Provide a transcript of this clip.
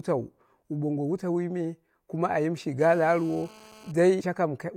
wutau, wu ɓoongo wutauwi me kuma ayim shi ga la arwo dai shakam